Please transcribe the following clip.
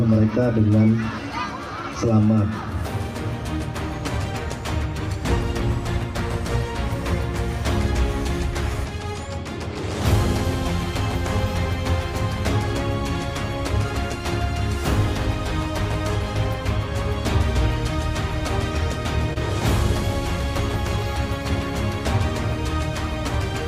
mereka dengan selamat